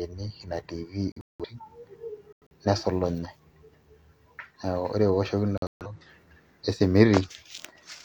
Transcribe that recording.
ina TV iweujitin nesulunye neeku ore eoshokinoto e simiti